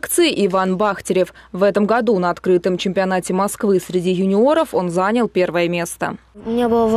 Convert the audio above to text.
секции Иван Бахтерев. В этом году на открытом чемпионате Москвы среди юниоров он занял первое место. У меня было